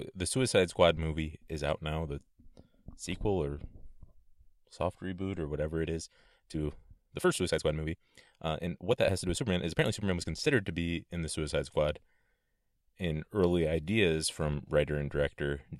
the Suicide Squad movie is out now, the sequel or soft reboot or whatever it is to the first Suicide Squad movie. Uh, and what that has to do with Superman is apparently Superman was considered to be in the Suicide Squad in early ideas from writer and director